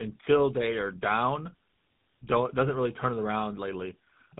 until they are down don't doesn't really turn it around lately